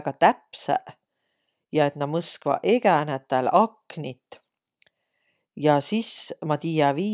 täpsäq ja et nä mõskvaq egä nätäl aknit. Ja sis ma tiiä